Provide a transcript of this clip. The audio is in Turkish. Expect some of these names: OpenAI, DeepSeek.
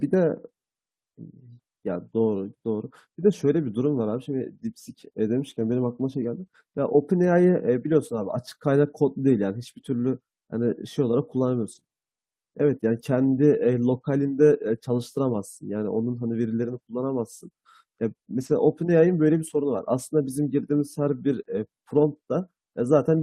bir de Ya doğru, doğru. Bir de şöyle bir durum var abi. Şimdi DeepSeek, eee, demişken benim aklıma şey geldi. Ya OpenAI'yı, e, biliyorsun abi açık kaynak kodlu değil yani hiçbir türlü, hani, şey olarak kullanamıyorsun. Evet yani kendi e, lokalinde e, çalıştıramazsın. Yani onun hani verilerini kullanamazsın. Ya mesela OpenAI'ın böyle bir sorunu var. Aslında bizim girdiğimiz her bir e, promptla e, zaten